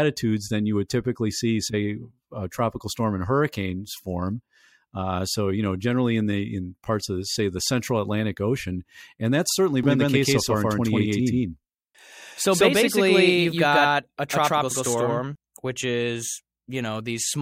latitudes than you would typically see say a tropical storm and hurricanes form uh, so you know, generally in the in parts of the, say the Central Atlantic Ocean, and that's certainly been the case so far in 2018. So basically, you've got a tropical storm, which is you know these